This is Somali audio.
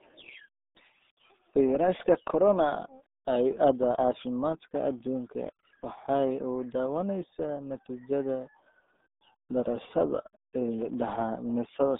Fayraska Corona: hey adaa cafimadka adunka waxay soo dhawaynaysaa natiijada daraasadda Dexamethasone